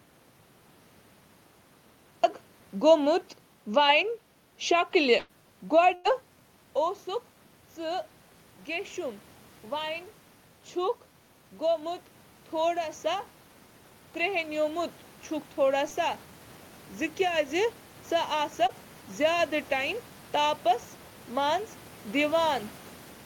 کٔرمٕژ۔ تُہُنٛد بُتھ چُھنہٕ تیوٗت صاف یوٗت یہِ گۄڈٕ اوس۔ تُہۍ چھِو تاپس منٛز واریاہ